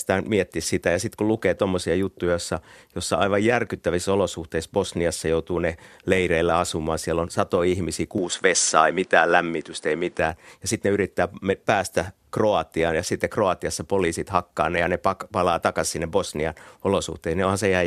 miettiä sitä. Ja sitten kun lukee tuommoisia juttuja, jossa, jossa aivan järkyttävissä olosuhteissa Bosniassa joutuu ne leireillä asumaan. Siellä on sato ihmisiä, kuusi vessaa, ei mitään lämmitystä, ei mitään. Ja sitten ne yrittää päästä Kroatiaan ja sitten Kroatiassa poliisit hakkaa ne ja ne palaa takaisin sinne Bosnian olosuhteisiin, niin onhan se ihan